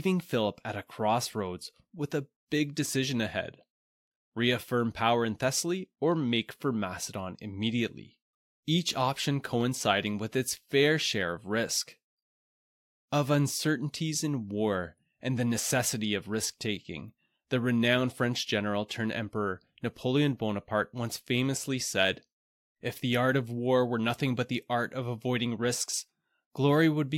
Philip at a crossroads with a big decision ahead reaffirm power in Thessaly or make for Macedon immediately, each option coinciding with its fair share of risk. Of uncertainties in war and the necessity of risk taking, the renowned French general turned emperor Napoleon Bonaparte once famously said, If the art of war were nothing but the art of avoiding risks, glory would